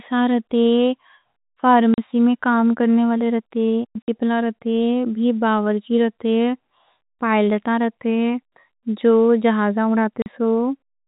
پرساں رتے، فارمیسی میں کام کرنے والے رتے، ڈسپنسر رتے، بھی باورچی رتے، پائلٹاں رتے، جو جہازاں اُڑاتے سو۔